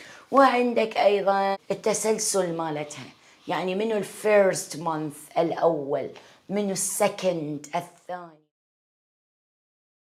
وعندك ايضا التسلسل مالتها يعني منو الفيرست مانث الاول منو السكند الثاني منو اللاست